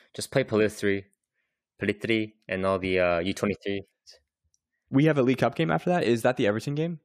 Just play Pellistri, Pellistri, and all the U23. Uh, we have a League Cup game after that. Is that the Everton game?